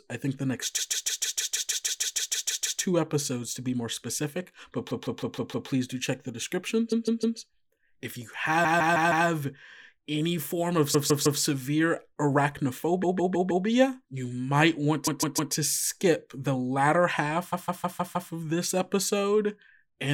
I think the next two episodes to be more specific, but please do check the descriptions. If you have any form of severe arachnophobia, you might want to skip the latter half of this episode and